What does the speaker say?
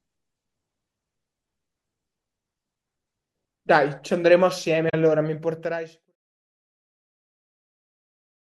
Dai, ci andremo assieme allora, mi porterai sicuramente tu e,